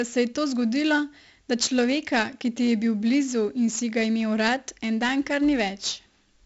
da se je to zgodilo, da človeka, ki ti je bil blizu in si ga imel rad, en dan kar ni več.